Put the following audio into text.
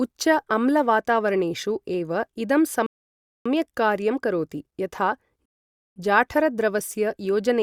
उच्च अम्ल वातावरणेषु एव इदं सम्यक् कार्यं करोति, यथा जाठरद्रवस्य योजनेन